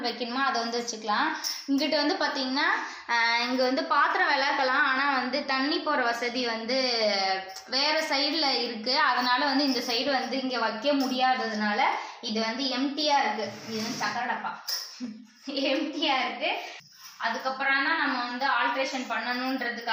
வைக்கணுமோ அதை வந்து வச்சுக்கலாம் இங்கிட்ட வந்து பார்த்திங்கன்னா இங்கே வந்து பாத்திரம் விளக்கலாம் ஆனால் வந்து தண்ணி போகிற வசதி வந்து வேறு சைடில் இருக்குது அதனால் வந்து இந்த சைடு வந்து இங்கே வைக்க முடியாததுனால இது வந்து எம்டியாக இருக்குது இது வந்து சக்கரடப்பா எம்டியா இருக்கு அதுக்கப்புறம் தான் நம்ம வந்து ஆல்ட்ரேஷன் பண்ணணுன்றதுக்காக